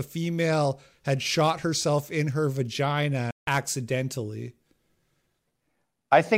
female had shot herself in her vagina accidentally. I think